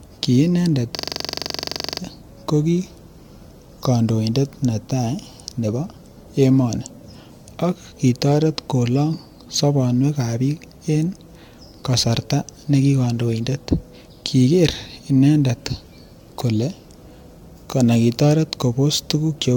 ki inendet ii ko ki kandoindet netai nebo emoni ak kitoret kolong' sobonwekab ab bik kasarta ne ki kandoindet ki ker inendet kole anan kitoret kobos tuguk cheu